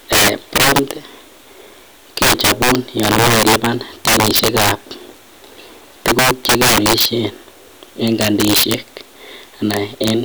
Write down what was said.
prompt kechobun yon imoche ilipan denisiek ab tuguk Che ki alisien en kandisiek anan en